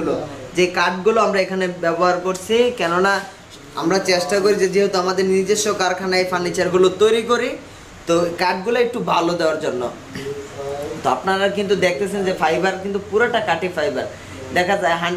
যে কাঠগুলো আমরা এখানে ব্যবহার করছি কেননা আমরা চেষ্টা করি যে যেহেতু আমাদের নিজস্ব কারখানায় ফার্নিচারগুলো তৈরি করি তো কাঠগুলো একটু ভালো দেওয়ার জন্য তো আপনারা কিন্তু দেখতেছেন যে ফাইবার কিন্তু পুরোটা কাঠি ফাইবার দেখা যায় হান্ড্রেড